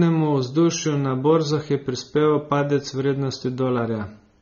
vzdušju na borzah je prispeval padec vrednosti dolarja.